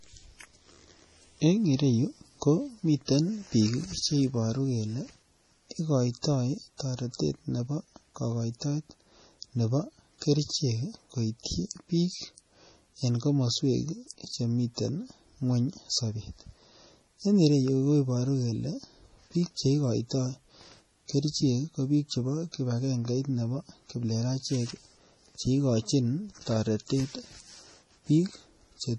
En ireyu ko miten biik cheiboru kelee okoitoi toretet neboo kokoitoet neboo kerichek koityi biik en komoswek chemiten ngweny sobeet, en ireyu koboru kelee biik cheikoitoi Kerichek ko biik chebo kibakeng'eit neboo kiplelachek cheikochin toretet biik